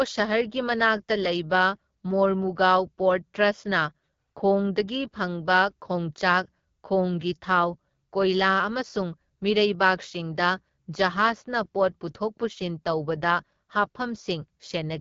ꯁꯍꯔꯒꯤ ꯃꯅꯥꯛꯇ ꯂꯩꯕ ꯃꯣꯔꯃꯨꯒꯥꯎ ꯄꯣꯔꯠ ꯇ꯭ꯔꯁꯠꯅ ꯈꯣꯡꯗꯒꯤ ꯐꯪꯕ ꯈꯣꯡꯆꯥꯛ, ꯈꯣꯡꯒꯤ ꯊꯥꯎ, ꯀꯣꯏꯂꯥ ꯑꯃꯁꯨꯡ ꯃꯤꯔꯩꯕꯥꯛꯁꯤꯡꯗ ꯖꯍꯥꯖꯅ ꯄꯣꯠ ꯄꯨꯊꯣꯛ ꯄꯨꯁꯤꯟ ꯇꯧꯕꯗ ꯍꯥꯞꯐꯝꯁꯤꯡ ꯁꯦꯟꯅꯈꯤ꯫